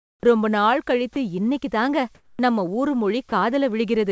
ரொம்ப நாள் கழித்து இன்னைக்குதாங்க நம்ம ஊரு மொழி காதுல விழுகிறது..